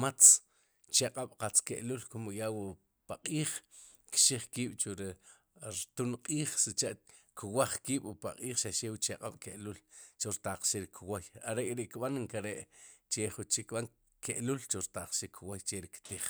kmatz chaq'ab'qatz ke'lul kum ya wu paq'iij kxij kiib'chu wu rtun q'iij sicha'kwaj kiib' wu paq'iij xaq rew wu chaq'ab' ke'lul chu rtaq rik ri kwoy are k'ri'kb'an nkere che jun chik kb'an ke'lul chu rtaq xik kwoy che ri ktij.